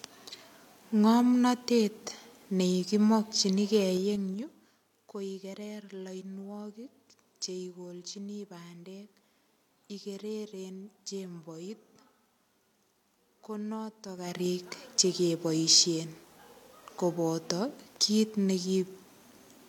Ngomnotet nekimokchinigei en yu ko ikere loinwokik cheikolchini bendek ikereren jemboit konoton karik chekeboishen koboto kiit neki